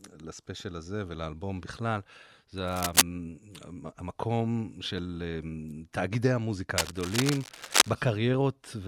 לספיישל הזה ולאלבום בכלל, זה המקום של אמ, תאגידי המוזיקה הגדולים בקריירות